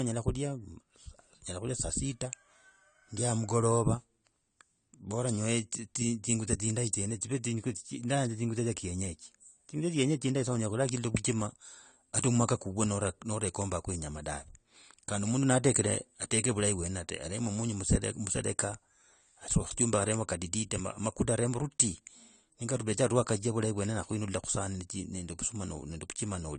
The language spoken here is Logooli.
nyela khulya saa sita ndye amukolova bora nyole zingutsa zindayi dzivo zingutsa ndayanza zingutsa zya kienyeji zingutsa za kienyeji, zindayi sana anyola kulachilila vuchima hata mwakwa kuvwe norekombako yinyama dave kandi mundu natekre ateke vulayi vwene aremo munyu msereka chumbi aremo kadididi makuda aremo roti ninga ruvecha rwakacha vulahi vwene nakuchinula kusahani nende vusuma nende vuchima nolya.